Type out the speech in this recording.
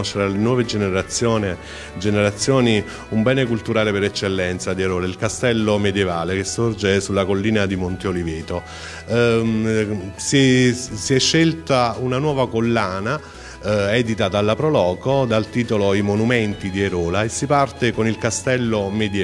conoscere alle nuove generazioni, un bene culturale per eccellenza di Airola, il castello medievale che sorge sulla collina di Monte Oliveto. Ehm, si, si è scelta una nuova collana eh, edita dalla Proloco dal titolo I monumenti di Erola e si parte con il castello